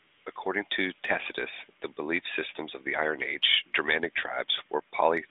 According to Tacitus, the belief systems of the Iron Age Germanic tribes were